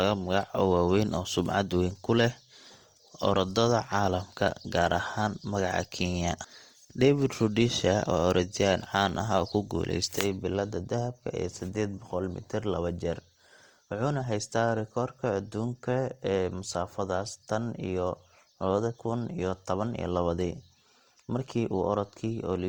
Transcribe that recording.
laba magac oo waaweyn oo sumcad weyn ku leh orodada caalamka, gaar ahaan magaca Kenya. David Rudisha waa orodyahan caan ah oo ku guuleystay biladda dahabka ee sedded boqol mitir laba jeer, wuxuuna haystaa rikoodhka adduunka ee masaafadaas tan iyo lawadi kun tawan iyo lawadii, markii uu orodkii